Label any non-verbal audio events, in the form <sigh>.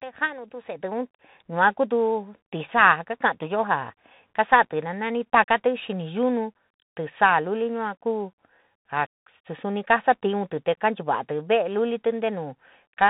te janutu se'etí un yua kutu tísaa kaka'antuyoo jaa kasa'atí ja nani takatí xini yunu, tísaa luli yua kuu jaa <unintelligible> suni kaa saa tiuntí te ka'anchuva'atí ve'elulití ntenuu